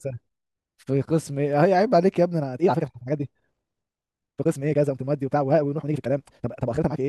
في قسم ايه هي عيب عليك يا ابني انا تقيل على فكره في الحاجات دي في قسم ايه كذا قمت مودي وبتاع وها ونروح ونيجي في الكلام طب طب واخرتها معاك ايه